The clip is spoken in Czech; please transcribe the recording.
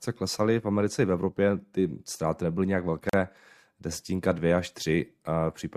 klesaly v Americe i v Evropě, ty ztráty nebyly nějak velké, desetinka, dvě až tři, v případě